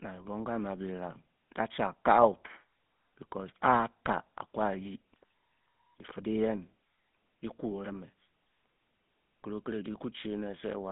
nang ebong ke’ a ma eram daa-chi akaa-o keua aa kaa a ku aryi dijid eyen di-uu- o-ringe okere-okere di ku-o echi wa